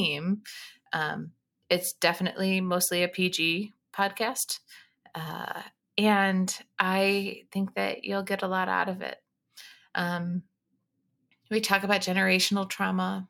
theme. Um, it's definitely mostly a PG podcast. Uh, and I think that you'll get a lot out of it. Um, we talk about generational trauma.